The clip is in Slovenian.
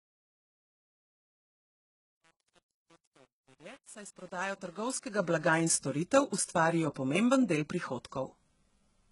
Pri tem poslovanje skupine prerašča energetske okvirje, saj s prodajo trgovskega blaga in storitev ustvarijo pomemben del prihodkov.